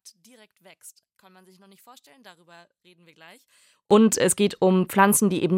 direkt wächst. Kann man sich noch nicht vorstellen, darüber reden wir gleich. Und es geht um Pflanzen, die eben